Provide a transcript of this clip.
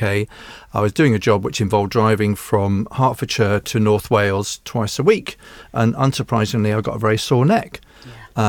UK. I was doing a job which involved driving from Hertfordshire to North Wales twice a week, and unsurprisingly, I got a very sore neck.